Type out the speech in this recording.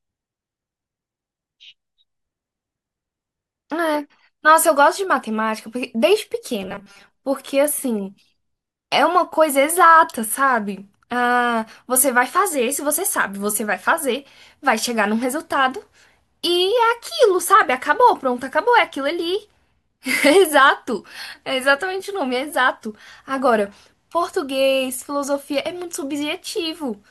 É. Nossa, eu gosto de matemática porque- desde pequena. Porque, assim, É uma coisa exata, sabe? Ah, você vai fazer, se você sabe, você vai fazer, vai chegar num resultado e é aquilo, sabe? Acabou, pronto, acabou, é aquilo ali. Exato. É exatamente o nome, é exato. Agora, português, filosofia é muito subjetivo,